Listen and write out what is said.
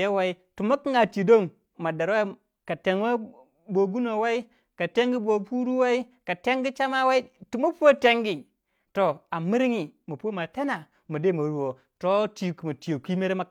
majere tuma kinga twi don ma deroi ka bo guno wai ka boh puru wai ka tengu chamau wai ti ma puwei tengu amiringi ma puwai ma tena ma de maruwa toh twigu kuma tiyo kwi mer ma